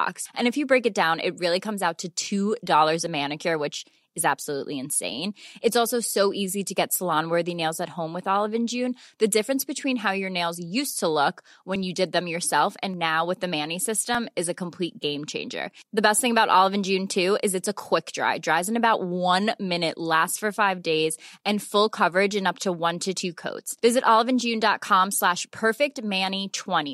inks which ازنو so easy to get سلانوری home with آلون geons between have your news slick when you جد them yourself and know what a many system is a کمپوئی game changer the best about آلوین geons اوکھ جائے فلورڈ at آلوین جینڈا خام ساش pack many ٹھوانی